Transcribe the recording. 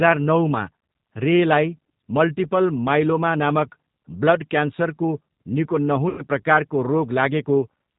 नौमा, रेलाई multiple myeloma नामक ब्लड क्यान्सरको निको नहुने प्रकारको रोग लागेको